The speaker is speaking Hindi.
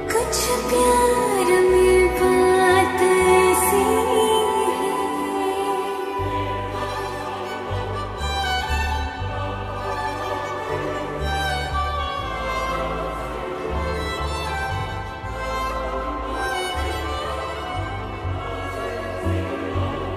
कुछ प्यार